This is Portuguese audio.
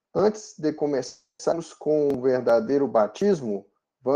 Antes de começarmos com o verdadeiro batismo?,